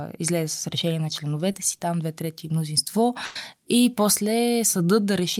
излезе с решение на членовете си, там две трети мнозинство и после съдът да реши